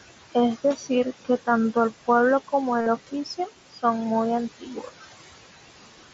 Es decir que tanto el pueblo como el oficio son muy antiguos.